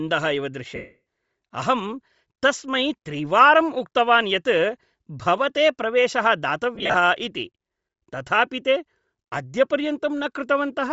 इव दृश्यते। अहं तस्मै त्रिवारम् उक्तवान् यत् भवते प्रवेशः दातव्यः इति, तथापि ते अद्यपर्यन्तं न कृतवन्तः।